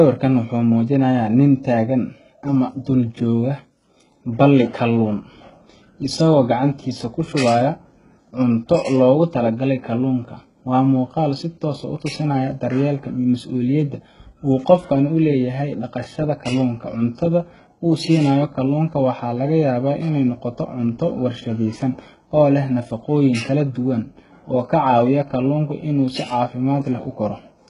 Sawirkan wuxuu muujinayaa nin taagan ama dul jooga balli kalluun, isagoo gacantiisa ku shubaya cunto loogu talagalay kalluunka. Waa muuqaal si toos ah u tusaya daryeelka iyo masuuliyadda uu qofkani ka leeyahay dhaqashada kalluunka. Cuntada uu siinayo kalluunka waxaa laga yaabaa inay noqoto cunto warshadaysan oo leh nafaqooyin kala duwan oo ka caawiya kalluunku inuu si caafimaad leh u koro.